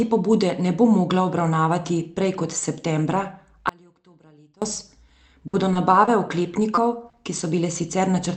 pobude ne bo mogla obravnavati prej kot septembra letos, bodo nabave oklepnikov, ki so bile sicer